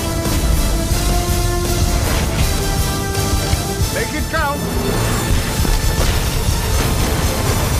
Make it count!